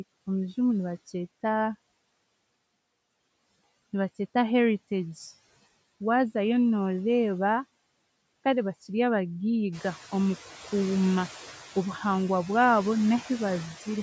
omu Rujungu nibakyeta, nibakyeta heritage, waazayo nooreeba kare bakiri abagaiga omu- omuobuhangwa bwabo n'ahi barugire.